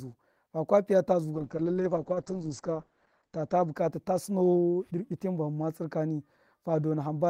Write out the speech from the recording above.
zu kakwa piya ta zugan kani ta sṫne dṫrbṫ tṫn bahṫn matsṫr kani ha dona hamba